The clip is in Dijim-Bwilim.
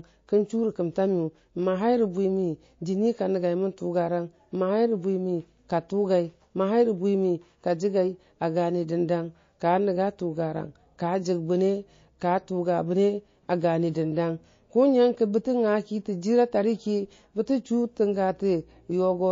kən chʊ rə kəmtamiyu mə hairə bwimi jənika nəngaimən tʊgarang mə hai rə bwimi ka tʊgai, mə hai rə bwini ka jəgai a gani dəndang ka nənga tʊgarang ka jəgbəne ka tʊgabəne a gani dəndang kʊ nyənke bətə nyaki tə jər a tariki bətə chʊ təngate yʊgore